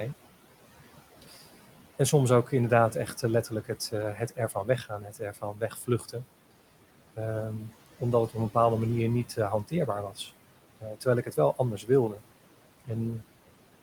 En soms ook inderdaad echt eh, letterlijk het, eh, het ervan weggaan, het ervan wegvluchten. Ehm, omdat het op een bepaalde manier niet hanteerbaar was. terwijl ik het wel anders wilde. En